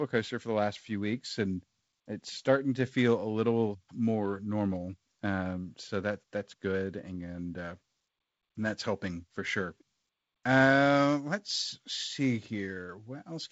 coaster for the last few weeks, and it's starting to feel a little more normal. Um, so that that's good, and and, uh, and that's helping for sure. Uh, let's see here. What else